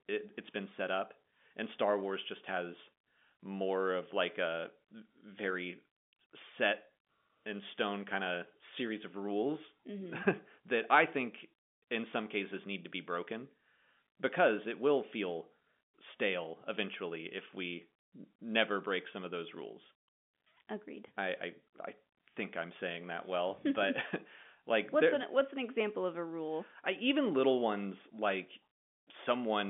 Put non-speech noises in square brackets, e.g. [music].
it it's been set up. And Star Wars just has more of like a very set in stone kind of series of rules mm-hmm. [laughs] that I think in some cases need to be broken because it will feel stale eventually if we never break some of those rules. Agreed. I I, I think I'm saying that well, [laughs] but [laughs] like what's an what's an example of a rule? I even little ones like someone